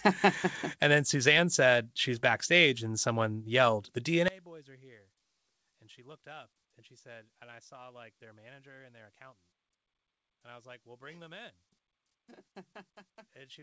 and then Suzanne said she's backstage, and someone yelled, The DNA boys are here. And she looked up and she said, And I saw like their manager and their accountant. And I was like, Well, bring them in. and she was like,